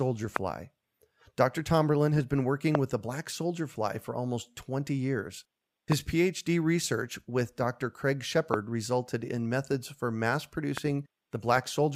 soldier fly. Dr. Tomberlin has been working with the black soldier fly for almost 20 years. His PhD research with Dr. Craig Sheppard resulted in methods for mass producing the black soldier